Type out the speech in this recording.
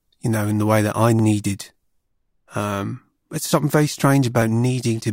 you know, in the way that I needed. Um, it's something very strange about needing to